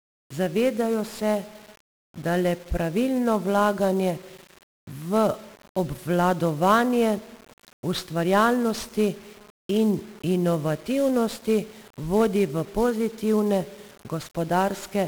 Zavedajo se, da le pravilno vlaganje v obvladovanje ustvarjalnosti in inovativnosti vodi v pozitivne gospodarske